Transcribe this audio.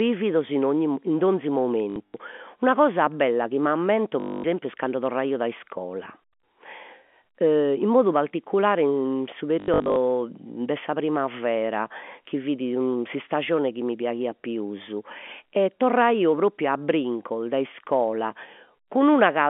vividos in in donzi momentu. Una cosa bella chi m'ammento esempiu est cando torraio dai iscola in modu particulare in su periodu de sa primmavera chi fit s'istajone chi mi piaghiat pius e torraio propriu a brincos dai iscola, cun d'una